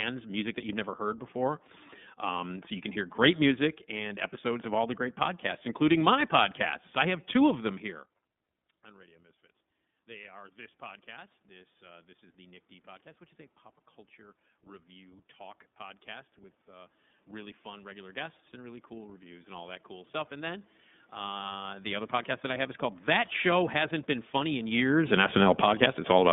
bands, music that you've never heard before. Um, so you can hear great music and episodes of all the great podcasts, including my podcasts. I have two of them here on Radio Misfits. They are this podcast. This uh, this is the Nick D podcast, which is a pop culture review talk podcast with uh, really fun regular guests and really cool reviews and all that cool stuff. And then uh, the other podcast that I have is called That Show Hasn't Been Funny in Years, an SNL podcast. It's all about